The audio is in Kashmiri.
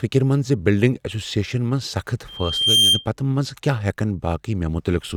فکر مند ز بلڈنگ ایسوسی ایشنس منٛز سخت فیصلہٕ ننہٕ پتہٕ کیا ہیکن باقی مےٚ متعلق